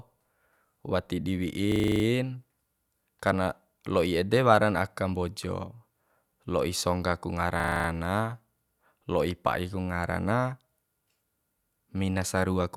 wati di wi'in karna lo'i ede waran aka mbojo lo'i songga ku ngara na lo'i pa'i ku ngara na mina sarua ku